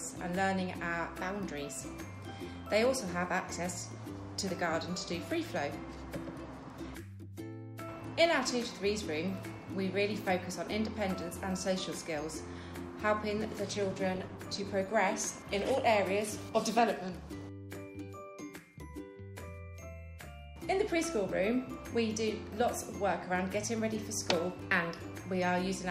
and learning our boundaries. They also have access to the garden to do free flow. In our 2 to 3s room, we really focus on independence and social skills, helping the children to progress in all areas of development. In the preschool room, we do lots of work around getting ready for school and we are using